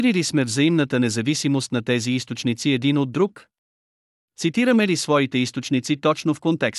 ли сме взаимната независимост на тези източници един от друг? Цитираме ли своите източници точно в контекста?